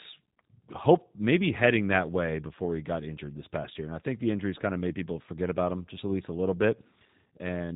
hope maybe heading that way before he got injured this past year, and I think the injuries kind of made people forget about him just at least a little bit, and